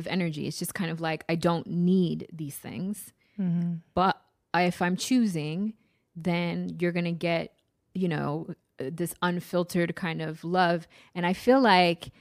of energy. It's just kind of like I don't need these things. Mm-hmm. But if I'm choosing, then you're going to get, you know, this unfiltered kind of love. And I feel like